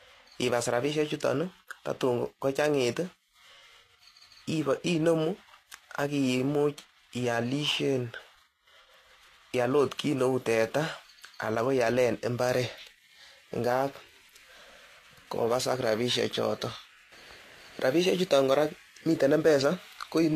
ibas rabishek chuton iitatun kachangit inemuu ak imuch ialishen ial ok kit neu tetaa al ko ialen imparet ingap kobasak rabishechoton rabishek chuton miten mpesa ko